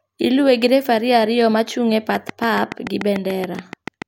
Iluwe gi refari ariyo machung' e path pap gi bendera.